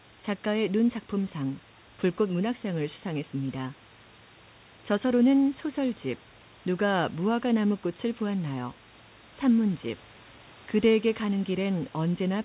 작가의 눈 작품상, 불꽃 문학상을 수상했습니다. 저서로는 소설집 누가 무화과 나무꽃을 보았나요? 산문집 그대에게 가는 길엔 언제나